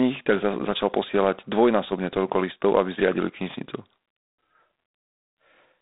kníh, tak za- začal posielať dvojnásobne toľko listov, aby zriadili knižnicu.